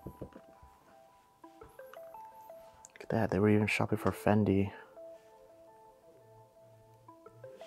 Look at that, they were even shopping for Fendi.